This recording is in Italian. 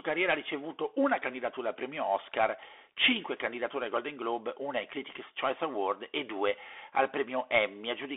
carriera ha ricevuto una candidatura al premio Oscar, 5 candidature al Golden Globe, una ai Critics' Choice Award e due al premio Emmy,